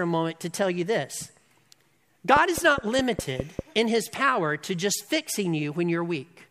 a moment to tell you this? God is not limited in his power to just fixing you when you're weak.